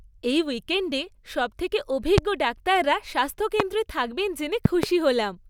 এই উইকেণ্ডে সবথেকে অভিজ্ঞ ডাক্তাররা স্বাস্থ্যকেন্দ্রে থাকবেন জেনে খুশি হলাম।